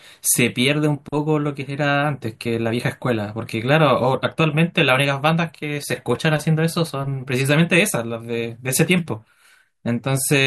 se pierde un poco lo que era antes, que la vieja escuela, porque claro, o- actualmente las únicas bandas que se escuchan haciendo eso son precisamente esas, las de, de ese tiempo. Entonces